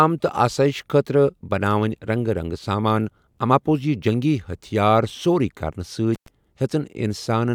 تہٕ آسٲیِش خٲطرٕ بَنٲوِنۍ رنٛگہِ رنٛگہِ سامان اَماپوٚز یہِ جنگی ہتھیار سورُے کَرنہٕ سۭتۍ ہیٚژٕن اِنسانَن